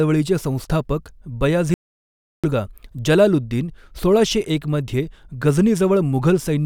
चळवळीचे संस्थापक बयाझिद मुलगा जलालुद्दीन सोळाशे एक मध्ये गझनीजवळ मुघल